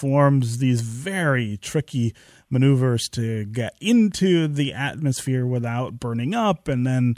performs these very tricky maneuvers to get into the atmosphere without burning up, and then